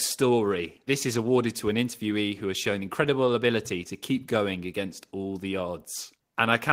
Story. This is awarded to an interviewee who has shown incredible ability to keep going against all the odds. And our